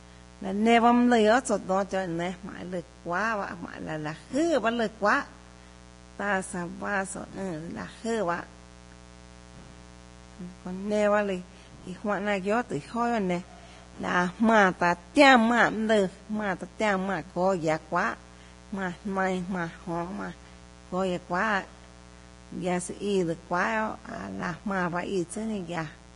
jøè bahâ lùã çuahà taza vaso ùnhå tsøã láhå jùè bahâ jonã çounã nenã bahã lùã juánhå jnanà guiohà tùhå joà guiohà iã nenã laå jmánã taã tiánã manè mønâ lùã jmánã taã tiánã manè çóâ guía çuahà jmánã jnainã jmánã jonhå jmánã çóâ guiaå çuahà lahâ guiaå søã íã lùã çuahà paâ guiohà çaå laã jmánã baâ íã tsùà ninâ guiaå